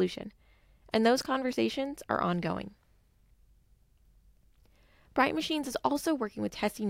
solution, and those conversations are ongoing. Bright Machines is also working with testing